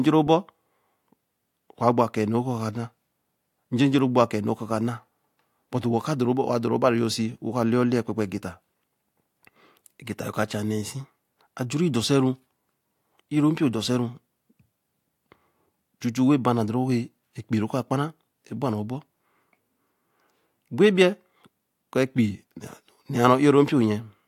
ēj̄eē re bo, waā gbo kaā nu re ka nn̄a ej̄ej̄e ru bo, akāa nu ru ka na. buti okara dor ru obari yoo wen se, wo ka leya olēe ya kpa-kpa te tta, egetta yōo ka cha n̄ne se ajure dose ru e ōro npio dose ru, chu chu wen ba na e-den re epeii ro ka kpa re e ba ru bo, bo ebei, ku epeii, n̄nere e oro npio ye,